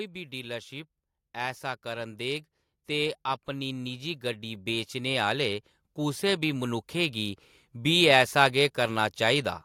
बी dealership ऐसा करन देग ते अपनी निजी गड्डी बेचने आह्‌‌‌ले कुसै बी मनुक्खै गी बी ऐसा गै करना चाहिदा।